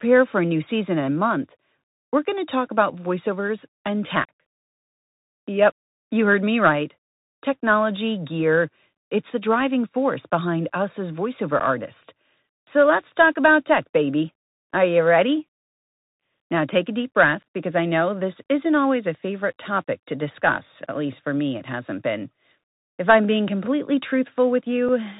prepare for a new season and month, we're going to talk about voiceovers and tech. Yep, you heard me right. Technology, gear, it's the driving force behind us as voiceover artists. So let's talk about tech, baby. Are you ready? Now, take a deep breath because I know this isn't always a favorite topic to discuss, at least for me, it hasn't been. If I'm being completely truthful with you